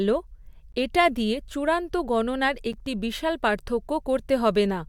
এটা দিয়ে চূড়ান্ত গণনার একটি বিশাল পার্থক্য করতে হবে না।